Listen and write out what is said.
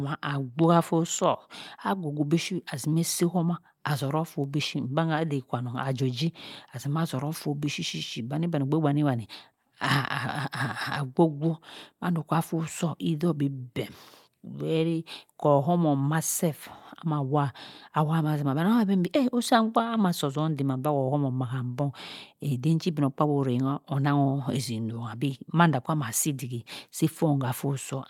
wah agwo ha foh soh agwo gwo bishi shi shi azinaa asi huma ah zorafoh nbangha adey kwanong a joh ji azima zorofoh bishi shi shi banny banny ogbe wani wani gwo gwo mandho ha foh soh edoh bi bem gweri kho homo ma self amah wha amahwha mazi mah anong osan kwa ho amah si ozum damandua kho homo ma hambong eden igbimokpaabi orengho onangha azimrongha bi madah ama si iddik eh si fon ha foh soh